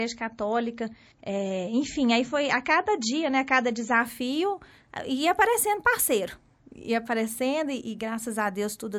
Católica. É, enfim, aí foi a cada dia, né, a cada desafio, ia aparecendo parceiro. Ia aparecendo e, e graças a Deus tudo